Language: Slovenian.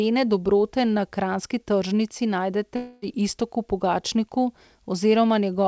dobrote na kranjski tržnici najdete pri Iztoku Pogačniku oziroma